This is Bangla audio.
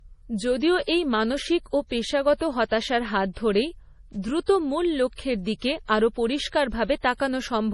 যদিও এই মানসিক ও পেশাগত হতাশার হাত ধরেই, দ্রুত, মূল লক্ষ্যের দিকে আরও পরিষ্কারভাবে তাকানো সম্ভব